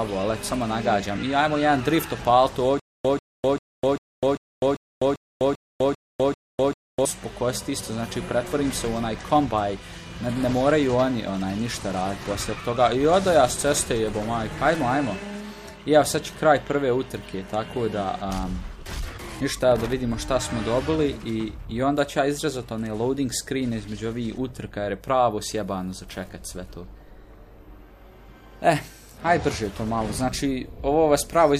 ali samo nagađam. I ajmo jedan drift op auto ovdje, pokositi isto, znači pretvorim se u onaj kombaj. Ne, moraju oni onaj ništa raditi poslije toga. I odo ja s ceste jebom, ajmo, ajmo. ajmo. I evo sad će kraj prve utrke, tako da... Ništa, da vidimo šta smo dobili i onda će ja izrazati onaj loading screen između ovih utrka jer je pravo sjebano za čekat sve to. Eh, hajde brže to malo, znači ovo vas pravo